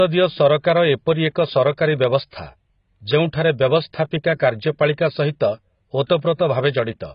ସରକାର ଏପରି ଏକ ସରକାରୀ ବ୍ୟବସ୍ଥା ଯେଉଁଠାରେ ବ୍ୟବସ୍ଥାପିକା କାର୍ଯ୍ୟପାଳିକା ସହିତ ଓତଃପ୍ରୋତ ଭାବେ ଜଡ଼ିତ ।